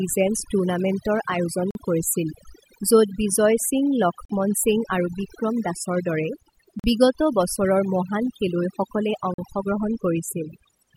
Legends টুৰ্ণামেণ্টৰ আয়োজন কৰিছিল য'ত বিজয় সিং, লক্ষ্মণ সিং আৰু বিক্ৰম দাসৰ দৰে বিগত বছৰৰ মহান খেলুৱৈসকলে অংশগ্ৰহণ কৰিছিল।